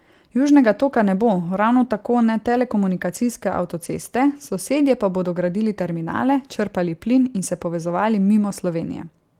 Južnega toka ne bo, ravno tako ne telekomunikacijske avtoceste, sosedje pa bodo gradili terminale, črpali plin in se povezovali mimo Slovenije.